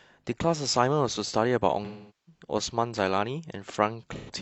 the class assignment was to study about Ong Osman Zailani and Frank Cloutier